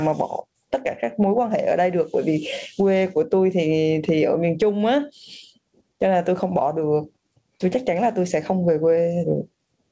mà bỏ tất cả các mối quan hệ ở đây được bởi vì quê của tôi thì thì ở miền Trung á cho nên là tôi không bỏ được tôi chắc chắn là tôi sẽ không về quê được